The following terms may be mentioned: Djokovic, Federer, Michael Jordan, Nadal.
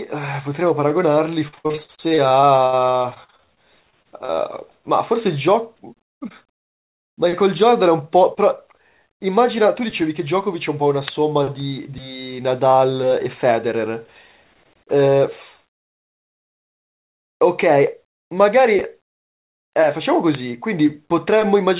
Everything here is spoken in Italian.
eh, potremmo paragonarli forse a... Eh, ma forse gioco Michael Jordan è un po'. Però immagina, tu dicevi che Djokovic è un po' una somma di, di Nadal e Federer. Eh, f- ok, magari. Eh, facciamo così, quindi potremmo